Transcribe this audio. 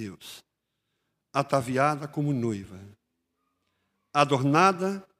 Deus, ataviada como noiva, adornada